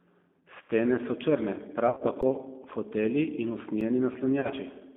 Stene so črne, prav tako fotelji in usnjeni naslonjači.